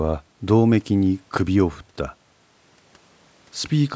は銅めに首を振った。スピーカ